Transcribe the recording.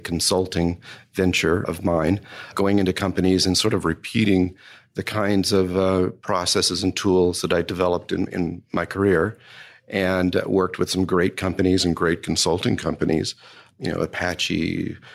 consulting venture of mine, going into companies and sort of repeating the kinds of uh, processes and tools that I developed in, in my career and worked with some great companies and great consulting companies, you know, Apache,